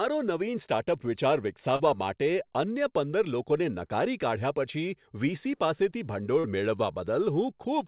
મારો નવીન સ્ટાર્ટઅપ વિચાર વિકસાવવા માટે, અન્ય પંદર લોકોને નકારી કાઢ્યા પછી, વીસી પાસેથી ભંડોળ મેળવવા બદલ હું ખૂબ